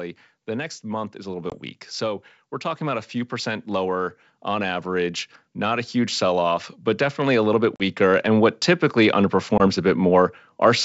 the next month is a little bit weak. So we're talking about a few percent lower on average, not a huge sell off, but definitely a little bit weaker. And what typically underperforms a bit more are some